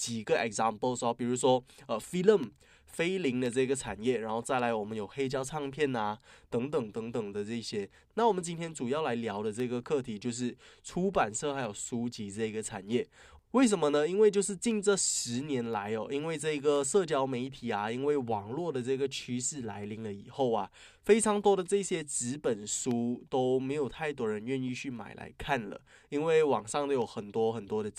几个 examples 哦，比如说呃，film，菲林的这个产业，然后再来我们有黑胶唱片呐，等等等等的这些。那我们今天主要来聊的这个课题就是出版社还有书籍这个产业。为什么呢？因为就是近这十年来哦，因为这个社交媒体啊，因为网络的这个趋势来临了以后啊，非常多的这些纸本书都没有太多人愿意去买来看了，因为网上都有很多很多的